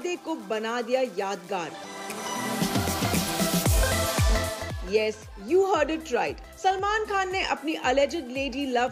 को बना दिया यादगार yes you heard it right Salman Khan ने अपनी अलेजेड लेडी लव